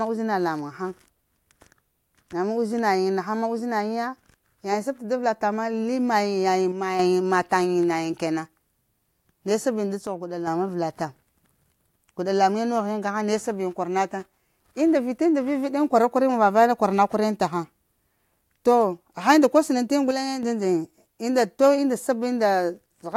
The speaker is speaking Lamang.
ma uzuna lamuŋ haŋ ama uzina yiŋ nahaŋ ma uzinayiŋ ya. na yiŋ sab ta da vəla taŋ ma li mayiŋ yayiŋ mayiŋ maɗ taŋ nayiŋ kenan, na te sab yiŋ cogh gwaɗa lamuŋ avəla taŋ gwaɗa lamuŋe nogh yiŋ gahaŋ naye sab yiŋ kwaranata unda vituŋ nda viva ɗa yiŋ kwara kwara yiŋ mun va vaya na kwara yiŋ mun va vaya na kwara na kwara na kwara yiŋ tahaŋ. To haha unda kol sənan ta yiŋ guleŋe ndza-ndza yiŋ unda toy unda sab unda